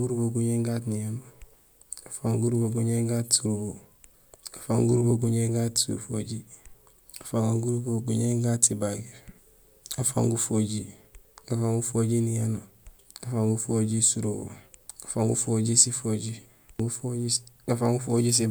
gurubo guñéén gaat niaynuur, gafang gurubo guñéén gaat surubo, gafang gurubo guñéén gaat sifojiir, gafang gurubo guñéén gaat sibagiir, gafang gufojiir, gafang gufojiir niyanuur, gafang gufojiir surubo, gafang gufojiir sifojiir, gafang gufojiir